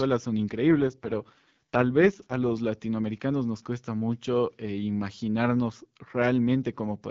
son increíbles, pero tal vez a los latinoamericanos nos cuesta mucho eh, imaginarnos realmente cómo